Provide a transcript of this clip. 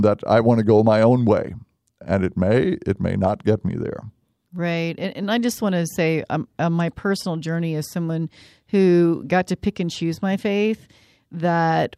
that I want to go my own way, and it may, it may not get me there. Right. And, and I just want to say um, on uh, my personal journey as someone who got to pick and choose my faith, that